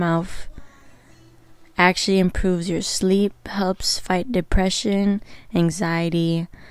mouth actually improves your sleep, helps fight depression, anxiety,